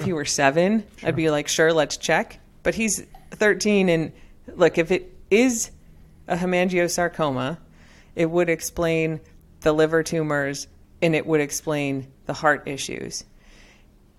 he were seven, sure. I'd be like, sure, let's check. But he's 13, and look, if it is a hemangiosarcoma, it would explain the liver tumors, and it would explain the heart issues.